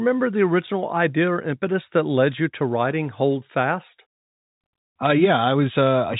remember the original idea or impetus that led you to writing Hold Fast? Uh, yeah, I was uh, a